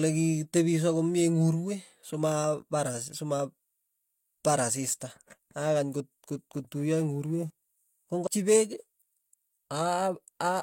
ale kitepiso komie eng' urwe, simapar simapar asista, akany kot kot kotuyo eng' urwe, kong'aipchi peek a- aa-